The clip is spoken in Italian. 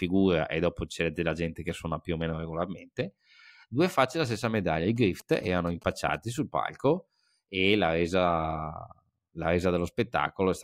figura e dopo c'è della gente che suona più o meno regolarmente. Due facce della stessa medaglia, i Grift erano impacciati sul palco e la resa la resa dello spettacolo è